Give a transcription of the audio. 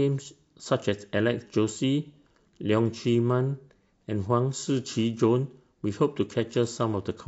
Names such as Alex Josey Leong Chee Mun and Huang Shiqi Joan We Hope to capture Some of The